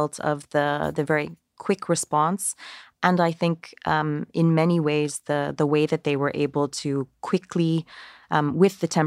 of the, the very quick response. And I think um, in many ways, the, the way that they were able to quickly, um, with the